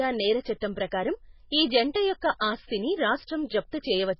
నేర చట్టం ప్రకారం, ఈ జంట యొక్క ఆస్తిని రాష్ట్రం జప్తు చేయవచ్చు.